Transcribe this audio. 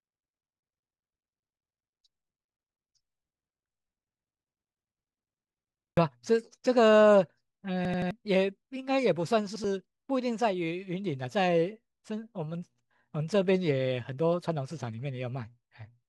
有啊，这这个呃，也应该也不算是不一定在于云顶的，在真我们我们这边也很多传统市场里面也有卖。哎，